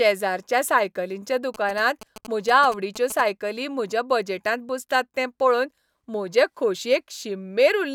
शेजारच्या सायकलींच्या दुकानांत म्हज्या आवडीच्यो सायकली म्हज्या बजेटांत बसतात तें पळोवन म्हजे खोशयेक शीममेर